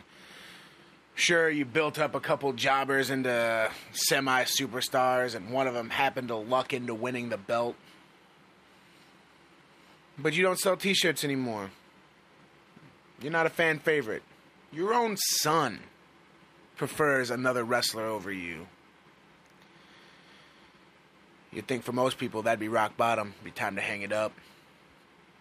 sure, you built up a couple jobbers into semi superstars, and one of them happened to luck into winning the belt. But you don't sell t shirts anymore. You're not a fan favorite. Your own son prefers another wrestler over you. You'd think for most people that'd be rock bottom, be time to hang it up.